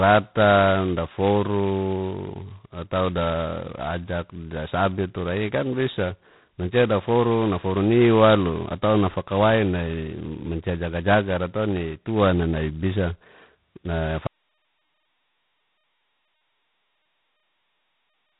daratan, daforu, atau da ajak dasabi tura'i kan bisa. Mancia daforu naforu ni walu atau nafakawai nai mancia jaga jaga'ra to ni tuan'a nai bis nafakawai